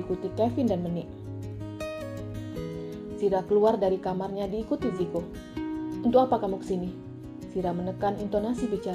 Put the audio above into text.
diikuti Kevin dan Menik. Zira keluar dari kamarnya diikuti Ziko. Untuk apa kamu kesini? Zira menekan intonasi